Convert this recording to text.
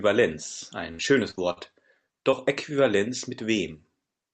Äquivalenz - ein schönes Wort -, doch Äquivalenz mit wem?